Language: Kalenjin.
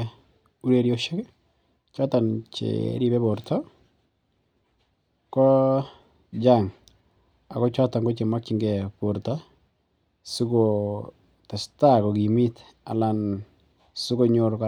ireriosiek ih eh choton che ribe borta ko Chang ako chito chemokienge borta asikokimit Alan sikonyor